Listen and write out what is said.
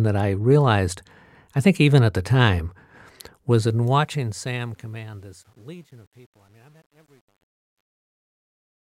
that I realized, I think even at the time, was in watching Sam command this legion of people. I mean, I met everybody that day. I met his whole family.